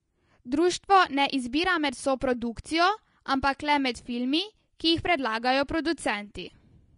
Društvo ne izbira med vso produkcijo, ampak le med filmi, ki jih predlagajo producenti.